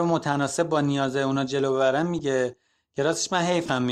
رو متناسب با نیاز اونا جلو ببرن میگه که راستش من حیفم میاد